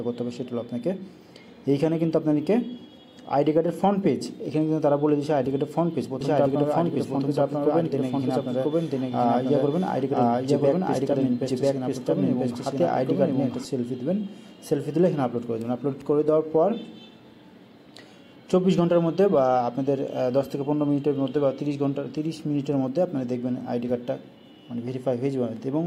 করতে হবে সেটা হলো আপনাকে এইখানে কিন্তু আপনাদেরকে আইডি কার্ডের ফ্রন্ট পেজ এখানে কিন্তু তারা বলে দিয়েছে আইডি কার্ডের ফ্রন্ট পেজ প্রথমটা আপনারা আইডি কার্ডের ফ্রন্ট পেজ আপলোড করবেন দেন এখানে আপনারা ইয়া করবেন আইডি কার্ডের যে ব্যাক পেজটা মেন পেজটা সেখানে আপলোড করবেন এবং হাতে আইডি কার্ড নিয়ে একটা সেলফি দেবেন সেলফি দিলে এখানে আপলোড করে দেবেন আপলোড করে দেওয়ার পর চব্বিশ ঘন্টার মধ্যে বা আপনাদের দশ থেকে পনেরো মিনিটের মধ্যে বা তিরিশ ঘন্টা তিরিশ মিনিটের মধ্যে আপনারা দেখবেন আইডি কার্ডটা মানে ভেরিফাই হয়ে যাবে এবং